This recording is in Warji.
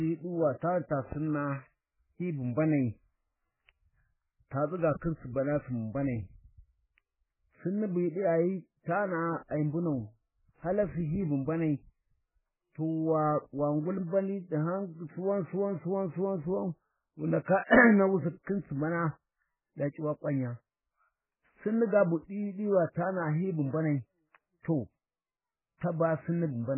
hyi ɗu va tani ta Sinna, hyi bu mbanai, ta tsiya khin Subana Subu mbanai Sinni bu hyi ɗi tana’a ai mbunau, halasi hyi bu mbanai to wa-wa ngul mbani ɗi hankal Suwan-Suwan-Suwan-Suwan wu ndaka nahusi khin Subana, ya c’uwa ƙwanya, Sinni ga bu hyi ɗi-ɗi tana hyi bu mbanai to taba Sinni bu mbanai